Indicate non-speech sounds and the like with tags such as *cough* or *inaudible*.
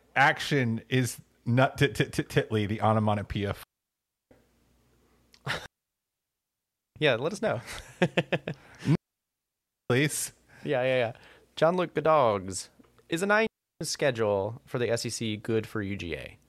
action is Nut tit tit tit titly the onomatopoeia for? yeah, let us know. *laughs* Not please. Yeah, yeah, yeah. John Luke Godogs. Is a nine schedule for the SEC good for UGA?